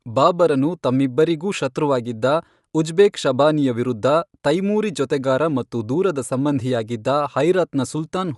ಬಾಬರನು ತಮ್ಮಿಬ್ಬರಿಗೂ ಶತ್ರುವಾಗಿದ್ದ ಉಜ್ಬೆ಼ಕ್ ಶಬಾನಿಯ ವಿರುದ್ಧ ತೈಮೂರಿ ಜೊತೆಗಾರ ಮತ್ತು ದೂರದ ಸಂಬಂಧಿಯಾಗಿದ್ದ ಹೆರಾತ್ನ ಸುಲ್ತಾನ್